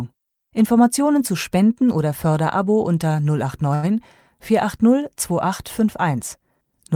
Informationen zu Spenden oder Förderabo unter 089 480 2851